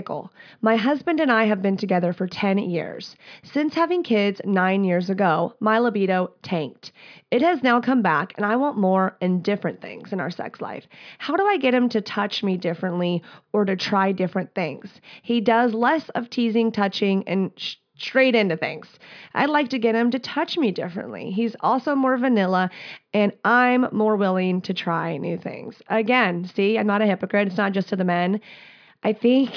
pickle. My husband and I have been together for 10 years. Since having kids nine years ago, my libido tanked. It has now come back, and I want more and different things in our sex life. How do I get him to touch me differently or to try different things? He does less of teasing, touching, and sh- straight into things. I'd like to get him to touch me differently. He's also more vanilla, and I'm more willing to try new things. Again, see, I'm not a hypocrite. It's not just to the men. I think